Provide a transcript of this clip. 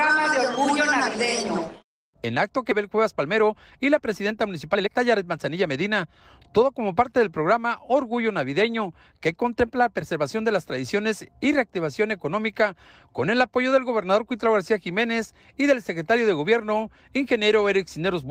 programa de orgullo navideño. En acto que Abel Cuevas Palmero y la presidenta municipal electa Yaret Manzanilla Medina, todo como parte del programa Orgullo Navideño, que contempla la preservación de las tradiciones y reactivación económica, con el apoyo del gobernador Cuitra García Jiménez y del secretario de Gobierno, ingeniero Eric Cineros